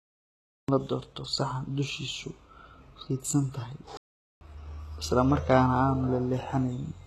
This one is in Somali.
oo la doorto saxan dushiisu fidsan tahay, isla markaana aanu leexleexanayn,